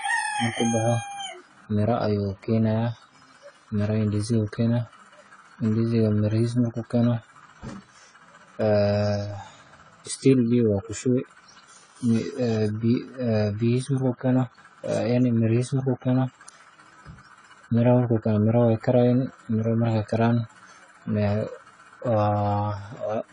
mirana wuu keenayaa. Haddana weli biyo ayaa lagu shubayaa. Miraha way bislaanayaan waana